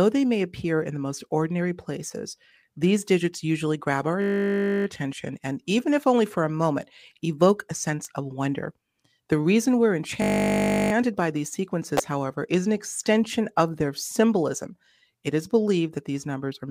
they may appear in the most ordinary places, these digits usually grab our attention and even if only for a moment, evoke a sense of wonder. The reason we're enchanted by these sequences, however, is an extension of their symbolism. It is believed that these numbers are